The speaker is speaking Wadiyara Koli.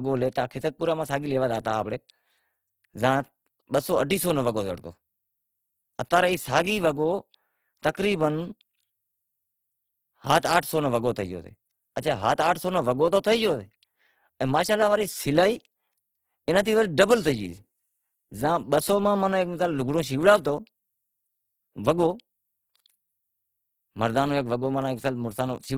لیتا تو سستائی رے ٹیم ماں بہ سو اڈھائی سو رو وگو زڑتو، اتا رے ساگی وگو تقریبن ہات آٹھ سو رو وگو تھے گیو سے، اچھا ہات آٹھ سو رو وگو تو تھے گیو ماشا الا وڑے سلائی اینا تی وڑے ڈبل تھے گئی، زاں بہ سو ماں ماناں ہیک لگڑو شیوڑاتو وگو مردانو وگو